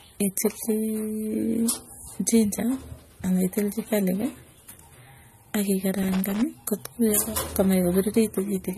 Itilchi garlic i ana ko ginger akikarangani kotkuyoo kamach kopiriritu kitikin